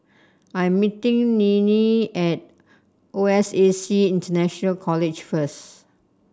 I am meeting Ninnie at O S A C International College first